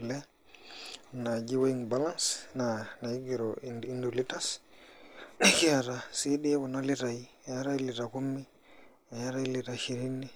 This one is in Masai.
kule naaji weighing balance naa naigero any litres kiata sii doi kuna litai eetai lita kumi eetai lita ishirini